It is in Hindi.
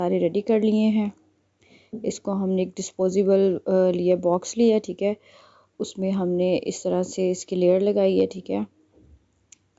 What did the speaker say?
सारे रेडी कर लिए हैं इसको हमने एक डिस्पोजेबल लिया बॉक्स लिया ठीक है उसमें हमने इस तरह से इसकी लेयर लगाई है ठीक है